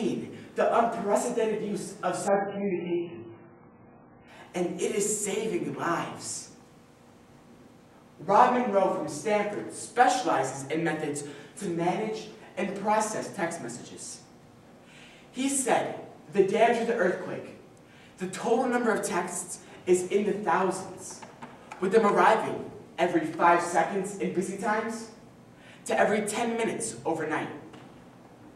seen the unprecedented use of cyber communications, and it is saving lives. Rob Munro from Stanford specializes in methods to manage and process text messages. He said, the day after the earthquake, the total number of texts is in the thousands, with them arriving every five seconds in busy times to every 10 minutes overnight.